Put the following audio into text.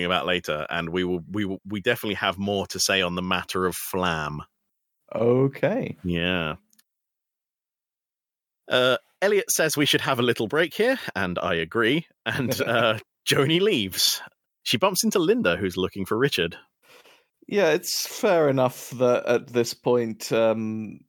about later and we will we will, we definitely have more to say on the matter of flam okay yeah uh elliot says we should have a little break here and i agree and uh joni leaves she bumps into linda who's looking for richard yeah, it's fair enough that at this point, um,